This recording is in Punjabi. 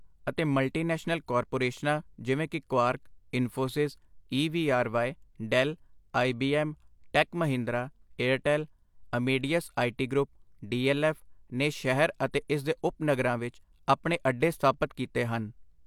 ਅਤੇ ਮਲਟੀਨੈਸ਼ਨਲ ਕਾਰਪੋਰੇਸ਼ਨਾਂ ਜਿਵੇਂ ਕਿ Quark, Infosys, E V R Y, Dell, I B M, Tech Mahindra, Airtel, Amadeus I T group, D L F ਨੇ ਸ਼ਹਿਰ ਅਤੇ ਇਸ ਦੇ ਉਪਨਗਰਾਂ ਵਿੱਚ ਆਪਣੇ ਅੱਡੇ ਸਥਾਪਤ ਕੀਤੇ ਹਨ।